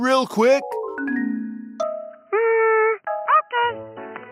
real quick? Hmm, okay.